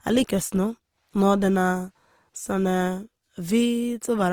Jeg liker snø når den er sånn hvit overalt.